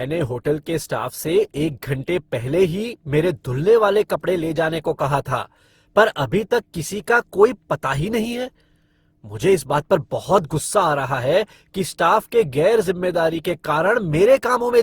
Hotel के staff से एक घंटे पहले ही मेरे धुलने वाले कपड़े ले जाने को कहा था पर अभी तक किसी का कोई पता ही नहीं है। मुझे इस बात पर बहुत गुस्सा आ रहा है कि स्टाफ़ के गैर जिम्मेदारी के कारण मेरे कामों में